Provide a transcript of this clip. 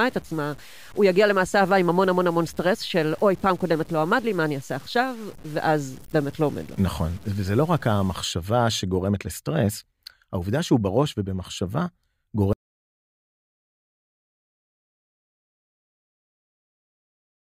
את עצמה. הוא יגיע למעשה אהבה עם המון המון המון סטרס של, אוי, פעם קודמת לא עמד לי, מה אני אעשה עכשיו? ואז באמת לא עומד לו. נכון, וזה לא רק המחשבה שגורמת לסטרס, העובדה שהוא בראש ובמחשבה גורמת